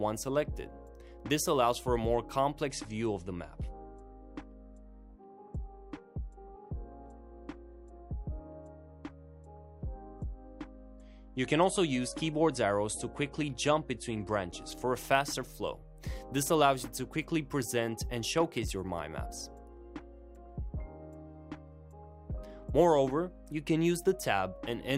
one selected. This allows for a more complex view of the map. You can also use keyboard's arrows to quickly jump between branches for a faster flow. This allows you to quickly present and showcase your mind maps. Moreover, you can use the tab and